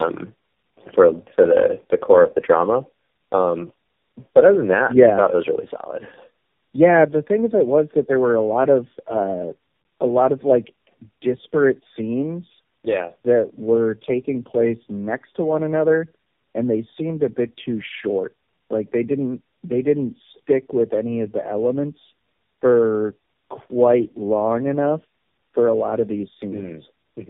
um, for for the the core of the drama, um, but other than that, yeah. I thought it was really solid. Yeah, the thing of it was that there were a lot of uh, a lot of like disparate scenes yeah. That were taking place next to one another and they seemed a bit too short. Like they didn't they didn't stick with any of the elements for quite long enough for a lot of these scenes. Mm.